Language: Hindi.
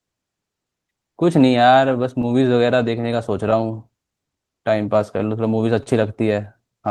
कुछ नहीं यार बस मूवीज़ वगैरह देखने का सोच रहा हूँ टाइम पास कर लूँ थोड़ा मूवीज़ अच्छी लगती है